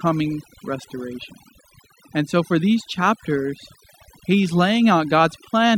coming restoration. And so for these chapters, he's laying out God's plan